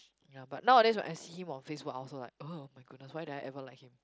ya but nowadays when I see him on Facebook I also like !ugh! my goodness why did I ever like him